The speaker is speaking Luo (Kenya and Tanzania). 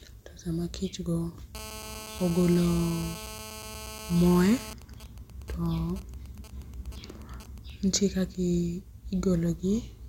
to sama kichgo ogolo moe to nitie kaka igolo-gi.